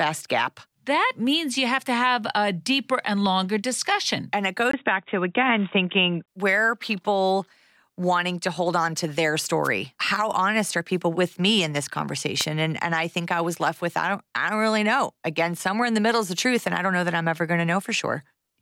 vast gap. That means you have to have a deeper and longer discussion. And it goes back to, again, thinking where people wanting to hold on to their story. How honest are people with me in this conversation? And and I think I was left with I don't I don't really know. Again, somewhere in the middle is the truth, and I don't know that I'm ever going to know for sure.